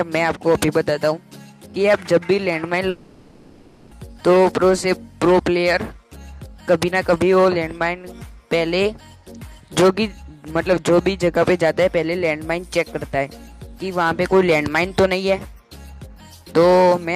मैं आपको अभी बताता हूँ कि आप जब भी लैंडमाइन तो प्रो से प्रो प्लेयर कभी ना कभी वो लैंडमाइन पहले जो कि मतलब जो भी जगह पे जाता है पहले लैंडमाइन चेक करता है कि वहाँ पे कोई लैंडमाइन तो नहीं है तो मैं